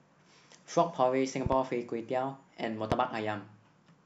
Frog Porridge Singapore Fried Kway Tiao and Murtabak ayam